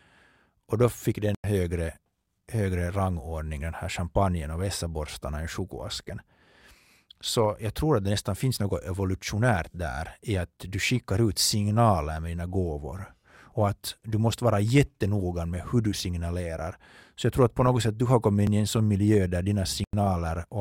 Och då fick den högre, högre rangordning, den här champagnen och vässaborstarna än chokoasken. Så jag tror att det nästan finns något evolutionärt där i att du skickar ut signaler med dina gåvor och att du måste vara jättenoga med hur du signalerar. Så jag tror att på något sätt du har kommit in i en sån miljö där dina signaler